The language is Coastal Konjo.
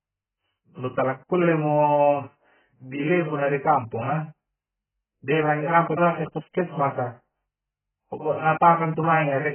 nu tala kulle mo di le' punna ri kampongan' di erangi lampa' biasa ri poskesmasa' poko'na apa-apa intu mange re'